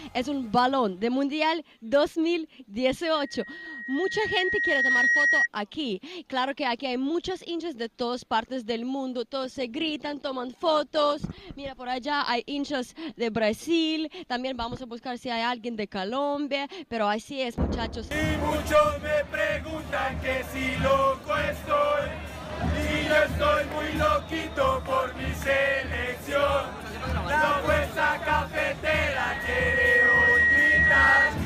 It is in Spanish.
Es un balón de Mundial 2018. Mucha gente quiere tomar foto aquí. Claro que aquí hay muchos hinchas de todas partes del mundo. Todos se gritan, toman fotos. Mira, por allá hay hinchas de Brasil. También vamos a buscar si hay alguien de Colombia. Pero así es, muchachos. Y me preguntan que si lo por mi celeste.